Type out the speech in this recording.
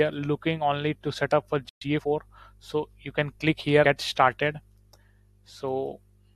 here looking only to set up for GA4 so you can click here get started so